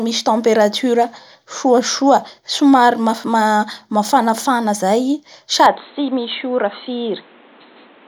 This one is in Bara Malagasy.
misy< > temperature soasoa somary mafanafana zay i sady tsy misy ora firy.